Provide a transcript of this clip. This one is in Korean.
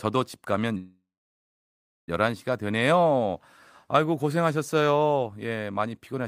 저도 집 가면 11시가 되네요. 아이고 고생하셨어요. 예, 많이 피곤하실